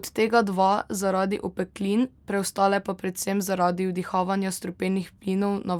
Od tega dva zaradi opeklin, preostale pa predvsem zaradi vdihavanja strupenih plinov,